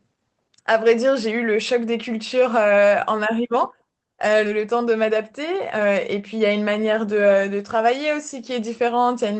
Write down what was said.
à vrai dire, j'ai eu le choc des cultures euh, en arrivant, euh, le temps de m'adapter. euh, et puis, il y a une manière de, euh, de travailler aussi qui est différente. Il y a une